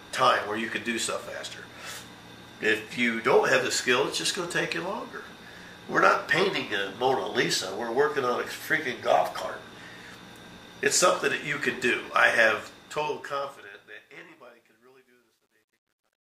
time where you can do stuff faster. If you don't have the skill, it's just going to take you longer. We're not painting a Mona Lisa. We're working on a freaking golf cart. It's something that you can do. I have total confident that anybody can really do this if they take their time.